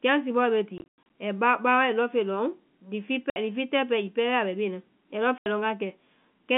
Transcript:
chasi bɔɔ be to,